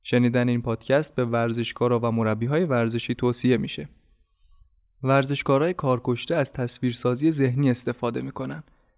شنیدن این پادکست به ورزشکارا و مربی های ورزشی توصیه میشه. ورزشکارای کارکشته از تصویرسازی ذهنی استفاده میکنن.